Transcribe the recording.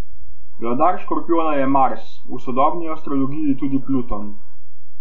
Vladar škorpijona je Mars, v sodobni astrologiji tudi Pluton.